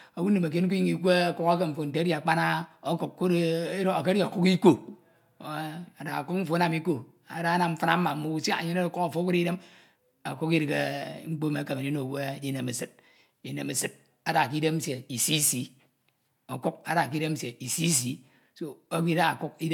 owu ndimekied nko Inyem̄ Ikwe ọkuk eke mfo nte edi akpan õkuk koro e edọhọ ke edi ọkuk Iko, enh ada ọkuk mfo anam Iko, ada anam mfin ma mme owu siak enyene ọkuk afo awud Idem, ọkuk Idihe mkpo emi ekemede ndino owu Inemesid. Inemesid ada k’Idem nsie isi isi, ọkuk ada k’Idem nsie isi isi so owu Idaha ọkuk Idep